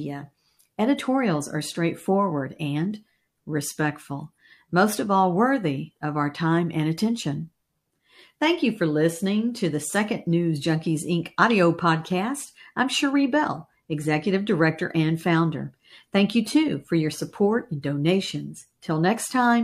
Editorials are straightforward and respectful, most of all, worthy of our time and attention. Thank you for listening to the second News Junkies Inc. audio podcast. I'm Cherie Bell, Executive Director and Founder. Thank you, too, for your support and donations. Till next time,